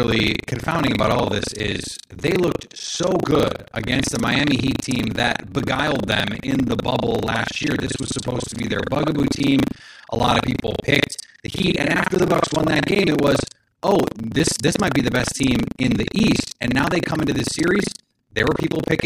confounding about all of this is they looked so good against the Miami Heat team that beguiled them in the bubble last year. This was supposed to be their bugaboo team. A lot of people picked the Heat, and after the Bucks won that game, it was oh this this might be the best team in the East. And now they come into this series there were people picking